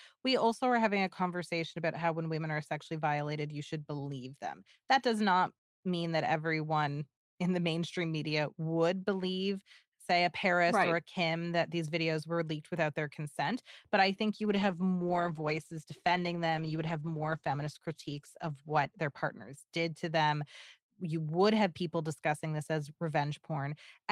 We also are having a conversation about how when women are sexually violated, you should believe them. That does not mean that everyone in the mainstream media would believe say a Paris right. or a Kim that these videos were leaked without their consent. But I think you would have more voices defending them. You would have more feminist critiques of what their partners did to them you would have people discussing this as revenge porn.